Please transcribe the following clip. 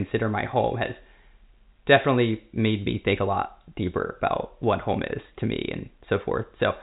consider my home has definitely made me think a lot deeper about what home is to me and so forth. So